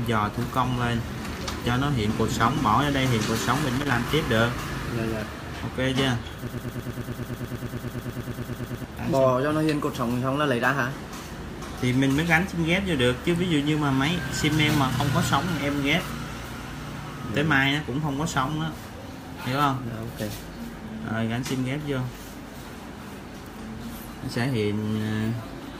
dò thủ công lên cho nó hiện cột sóng bỏ ở đây hiện cột sóng mình mới làm tiếp được dạ, dạ. ok chưa à, bỏ cho nó hiện cột sóng xong là lấy ra hả thì mình mới gắn sim ghép vô được chứ ví dụ như mà máy sim em mà không có sóng em ghép tới mai nó cũng không có xong đó hiểu không rồi, dạ, ok rồi gắn sim ghép vô nó sẽ hiện ờ,